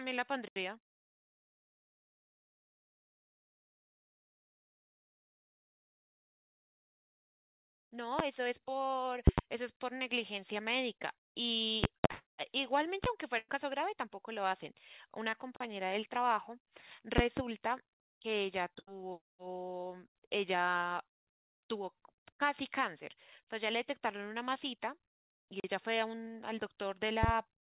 también la pondría. No, eso es por, eso es por negligencia médica. Y eh, igualmente, aunque fuera un caso grave, tampoco lo hacen. Una compañera del trabajo resulta que ella tuvo, ella tuvo casi cáncer. O sea, ya le detectaron una masita y ella fue a un, al doctor de la